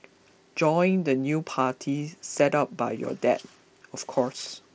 join the new party set up by your dad of course